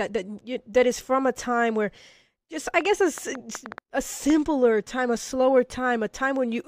that that that is from a time where just I guess a, a simpler time, a slower time, a time when you